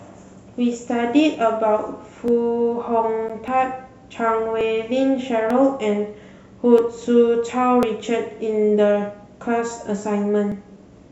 we studied about Foo Hong Tatt Chan Wei Ling Cheryl and Hu Tsu Tau Richard in the class assignment